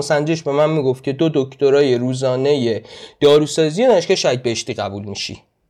سنجش به من میگفت که دو دکترای روزانه داروسازی نشکه شاید بهشتی قبول میشی